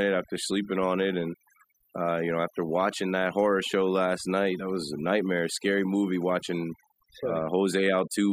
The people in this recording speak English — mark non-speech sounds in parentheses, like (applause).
it after sleeping on it, and uh, you know, after watching that horror show last night, that was a nightmare, scary movie. Watching (laughs) uh, Jose